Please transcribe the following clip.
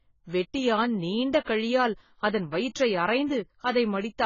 வெட்டியான் நீண்ட கழியால் அதன் வயிற்றை அறைந்து அதை மடித்தான்.